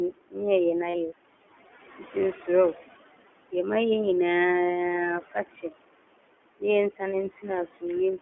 nyɛeɛ no ayɛ wo. Nti nsrɔ wo deɛ mayɛ nyinaa fa kyɛm ne yɛnsane ntena asomdwie mu